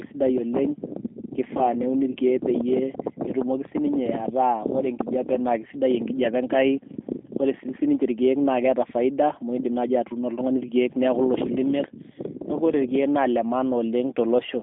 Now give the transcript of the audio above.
kesidai oleng',kifaa neuni irkeek peyie etumoki sininye ataa ore enkijape na kesidai enkijape Enkai. Ore sininche irkeek na keeta faida, amu idim nai atuuno oltung'ani irkeek neeku loshi limir. Neeku ore irkeek na lemaana oleng' tolosho.